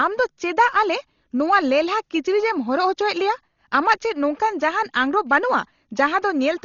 ᱟᱢ ᱫᱚ ᱪᱮᱫᱟᱜ ᱟᱞᱮ ᱱᱚᱣᱟ ᱞᱮᱞᱦᱟ ᱠᱤᱪᱨᱤᱡᱮᱢ ᱦᱚᱨᱚᱜ ᱚᱪᱚᱭᱮᱫ ᱞᱮᱭᱟ ? ᱟᱢᱟᱜ ᱪᱮᱫ ᱱᱚᱝᱠᱟᱱ ᱡᱟᱦᱟᱱ ᱟᱸᱜᱨᱚᱯ ᱵᱟᱹᱱᱩᱜᱼᱟ ᱡᱟᱦᱟ ᱫᱚ ᱧᱮᱞᱛᱮ